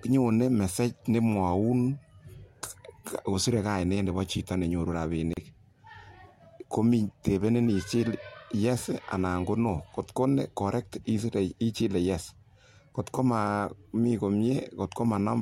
konyone kora message nemwoun kosire kainet neboo chito nenyoru rabinik komii tebenin ichil yes anan ko no kot ko nee correct ichilee yes kot ko nee momii komie kot ko manambai